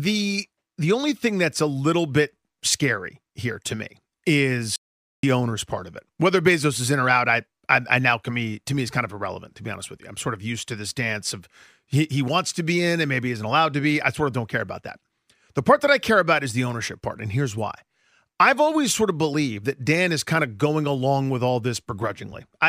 The the only thing that's a little bit scary here to me is the owner's part of it. Whether Bezos is in or out, I I, I now can be to me is kind of irrelevant. To be honest with you, I'm sort of used to this dance of he, he wants to be in and maybe isn't allowed to be. I sort of don't care about that. The part that I care about is the ownership part, and here's why. I've always sort of believed that Dan is kind of going along with all this begrudgingly. I,